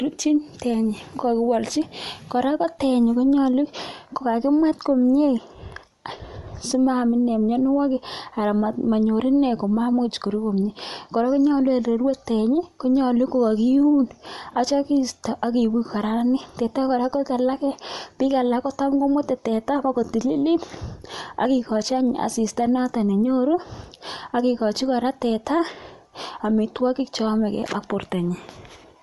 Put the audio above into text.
tenyi kogakiwolchi. Kora ko tenyi konyolu kagokimwet komye simaam inee mianwogik anan monyor inee komamuch koruu komye. Kora konyolu ole rwe tenyi kogakiun ak kityo kisto ak kibuch kokararanit ak kora bik alak kotam komwete teta bokotililit ak kegochi any asista noton nenyoru ak kigochi kora teta amitwogik che yomege ak bortanyin.